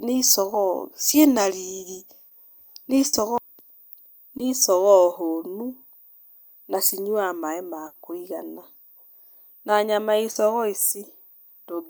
icogoo ciĩna riri. Nĩ icogoo nĩ icogoo hũnu, na cinyuaga maĩ ma kũigana. Na nyama ya icogoo ici